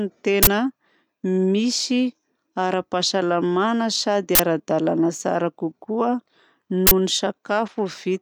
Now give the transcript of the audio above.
no tena misy ara-pahasalamana sady ara-dalàna tsara kokoa noho ny sakafo vita